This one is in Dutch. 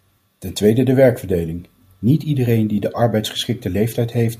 Ten tweede de werkverdeling: niet iedereen die de arbeidsgeschikte leeftijd heeft,